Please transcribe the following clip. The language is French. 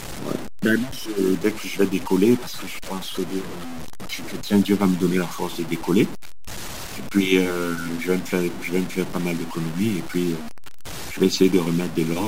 Ouais. Ben, moi, je- dès que je vais décoller, parce que je pense que Dieu- euh, moi, je suis chrétien, Dieu va me donner la force de décoller. Et puis, euh, je vais me faire, je vais me faire pas mal d'économies. Et puis, euh, je vais essayer de remettre de l'ordre.